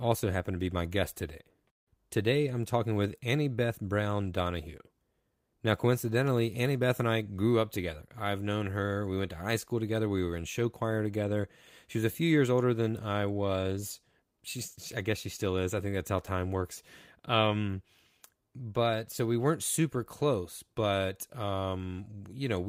also happen to be my guest today. Today I'm talking with Annie Beth Brown Donahue. Now, coincidentally, Annie Beth and I grew up together. I've known her. We went to high school together. We were in show choir together. She was a few years older than I was. She's, I guess she still is. I think that's how time works. Um, but so we weren't super close, but um, you know we